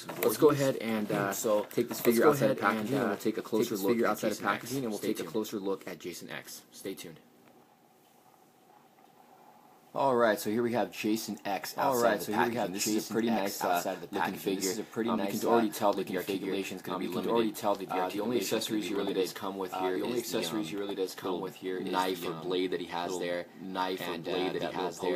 Voorhees. so let's go ahead and uh, take this figure outside of packaging and we'll take a closer look at Jason X. Stay tuned. Alright, so here we have Jason X outside of the packaging. This is a pretty nice uh, looking figure. Um, you can already tell that the articulation is going to be limited. Uh, the only accessories he really does come with here is the um, little knife or blade that he has there